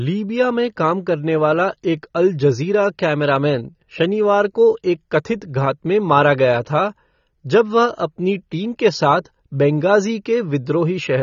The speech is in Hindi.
लीबिया में काम करने वाला एक अल जज़ीरा कैमरामैन शनिवार को एक कथित घात में मारा गया था, जब वे अपनी टीम के साथ बेंगाज़ी के विद्रोही शहर